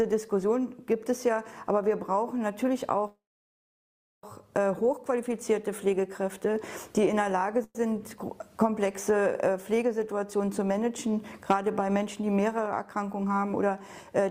Diskussion gibt es ja, aber wir brauchen natürlich auch äh, hochqualifizierte Pflegekräfte, die in der Lage sind, komplexe äh, Pflegesituationen zu managen, gerade bei Menschen, die mehrere Erkrankungen haben oder äh,